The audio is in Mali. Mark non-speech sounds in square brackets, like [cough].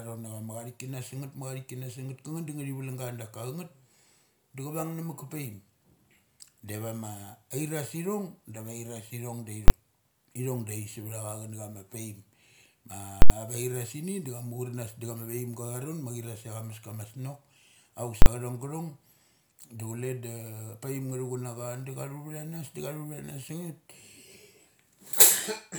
tharon ma cha thi kinnas sangeth, kathik kinas sangeth kangeth da nga thival lang a da ka changeth da cha vungna mat ka paim. De avama airasithong, da ava airas ithong daithik. Ngithong da ithik savathacha kana chama paim avairasini da cha mu chrnas da chama vaimga avaron ma chirasia ka meskama snok, auk sa chathong gathong gathong da chule da paim nga thu chun na na cha da chathuvth nas da onga thuchun na cha da chathu vthanas, da cha thu uthanas sangeth, [noise] ka thuvtah nas sa chama